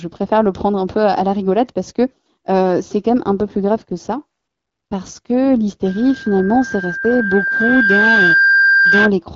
je, préfère le prendre un peu à, la rigolade parce que euh, c'est quand même un peu plus grave que ça. Parce que l'hystérie, finalement, c'est resté beaucoup dans, dans les